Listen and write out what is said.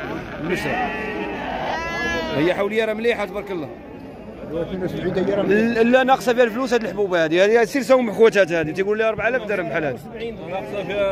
النسرة هي حوليه راه مليحه تبارك الله لا ناقصه فيها الفلوس هذه الحبوبه هذه هذه سير سوم حواتات هذه تيقول لها 4000 درهم بحال هذه ناقصه